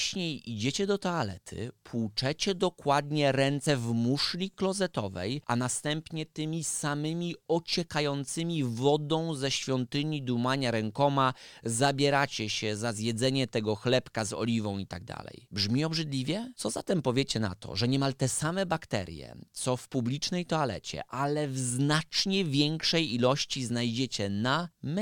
wcześniej idziecie do toalety, płuczecie dokładnie ręce w muszli klozetowej, a następnie tymi samymi ociekającymi wodą ze świątyni dumania rękoma, zabieracie się za zjedzenie tego chlebka z oliwą i tak dalej. Brzmi obrzydliwie? Co zatem powiecie na to, że niemal te same bakterie, co w publicznej toalecie, ale w znacznie większej ilości znajdziecie na